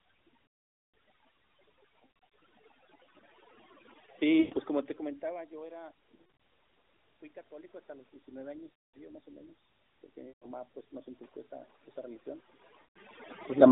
Sí, pues como te comentaba, yo era, mm, fui católico hasta los 19 años medio más o menos, porque mi mamá pues nos inculcó esa, esa religión, es la